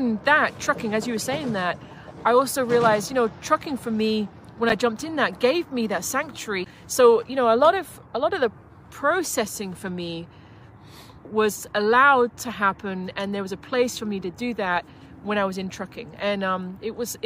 that trucking, as you were saying that, I also realized, you know, trucking for me, when I jumped in that gave me that sanctuary. So, you know, a lot of, a lot of the processing for me was allowed to happen and there was a place for me to do that when I was in trucking and um, it was